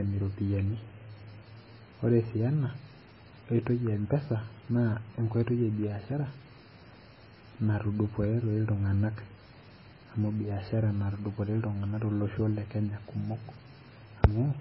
iropiyiani ore sii ena koitoi e mpesa naa enkoitoi e biashara natudupore toi iltung'anak amu biashara natudupore iltung'anak kumok tolosho le kenya amu